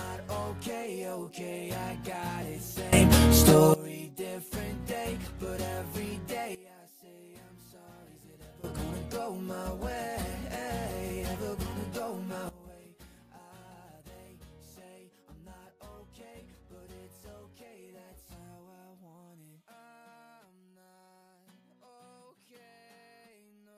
not okay, okay I got it, same story, different day But every day I say I'm sorry Is it ever gonna go my way? Ever gonna go my way? Ah, they say I'm not okay But it's okay, that's how I want it I'm not okay,